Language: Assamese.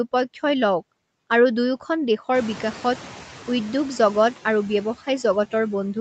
দুয়োপক্ষই লওঁক আৰু দুয়োখন দেশৰ বিকাশত উদ্যোগজগত আৰু ব্যৱসায়জগতৰ